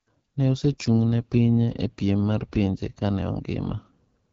Ne osechung' ne pinye e piem mar pinje kane ongima.